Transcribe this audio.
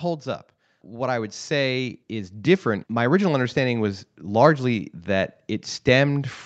holds up. What I would say is different. My original understanding was largely that it stemmed